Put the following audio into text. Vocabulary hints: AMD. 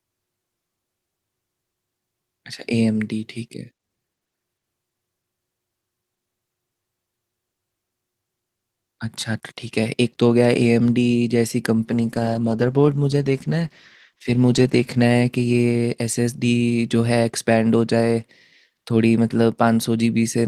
अच्छा A M D ठीक है अच्छा तो ठीक है एक तो हो गया ए एम डी जैसी कंपनी का मदरबोर्ड मुझे देखना है फिर मुझे देखना है कि ये एस एस डी जो है एक्सपेंड हो जाए थोड़ी मतलब पाँच सौ जी बी से